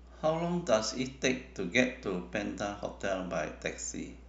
How Long Does IT Take to get to Penta Hotel By Taxi